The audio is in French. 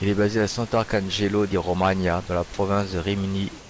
Il est basé à Santarcangelo di Romagna, dans la province de Rimini